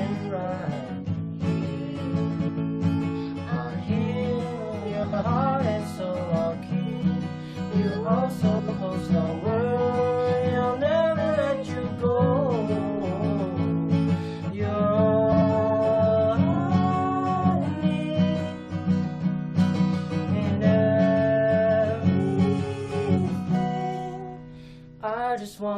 I just